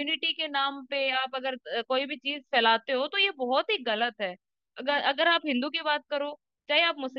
community के नाम पे आप अगर अ, कोई भी चीज फैलाते हो तो ये बहुत ही गलत है अगर अगर आप हिंदू की बात करो चाहे आप मुस्लिम